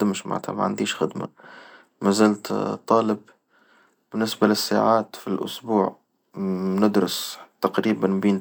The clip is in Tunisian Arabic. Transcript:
نخدمش معنتها ما عنديش خدمة ما زلت طالب، بالنسبة للساعات في الأسبوع ندرس تقريبًا بين